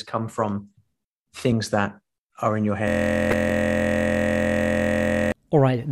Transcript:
come from things that are in your head all right